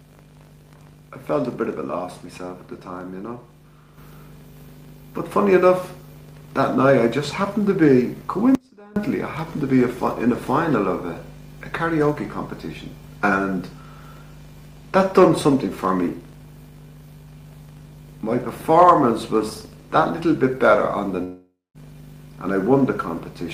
I felt a bit of a loss myself at the time, you know. But funny enough, that night I just happened to be, coincidentally, I happened to be a in a final of a, a karaoke competition and that done something for me. My performance was that little bit better on the and I won the competition.